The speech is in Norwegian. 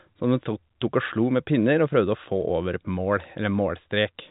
Som en tok tok og slo med pinner å prøvde å få over et mål eller målstrek.